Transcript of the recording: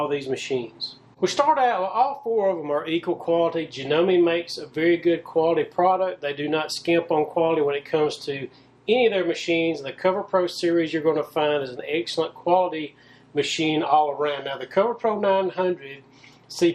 these machines. We start out, all four of them are equal quality. Janome makes a very good quality product. They do not skimp on quality when it comes to any of their machines. The Cover Pro series you're going to find is an excellent quality machine all around. Now the Cover Pro 900